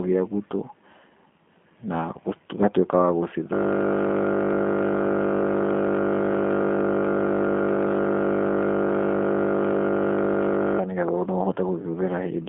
kũgĩa gutu, na ũgatuĩka wa tondũ no ũhũthĩre hĩndĩ